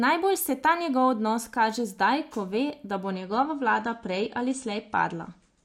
Najbolj se ta njegov odnos kaže zdaj, ko ve, da bo njegova vlada prej ali slej padla.